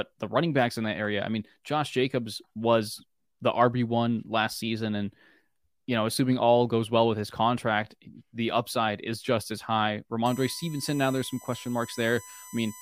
the running backs in that area. I mean, Josh Jacobs was the RB one last season, and you know, assuming all goes well with his contract, the upside is just as high. Rhamondre Stevenson, now there's some question marks there. I mean,